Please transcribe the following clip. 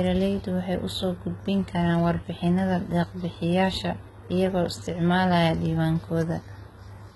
Beeraleydu waxay u soo gudbin karaan warbixinnada deeq-bixiyeyaasha iyagoo isticmaalaya diiwaankooda.